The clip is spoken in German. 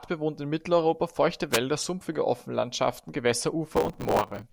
bewohnt in Mitteleuropa feuchte Wälder, sumpfige Offenlandschaften, Gewässerufer und Moore.